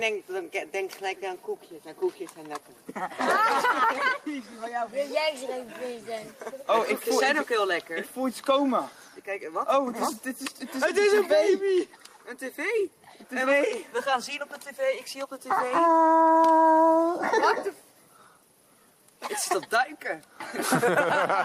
denk, dan denk ik gelijk aan koekjes. En koekjes zijn lekker. Wil jij zijn? Oh, ik zijn ook heel lekker. Ik voel iets komen. Kijk, wat? Oh, het is, dit is, het is een baby! Een tv. tv. En we, we, gaan zien op de tv. Ik zie op de tv. Wat ah. de... Ik zit op duiken.